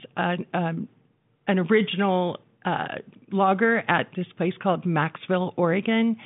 an, um, an original uh, logger at this place called Maxville, Oregon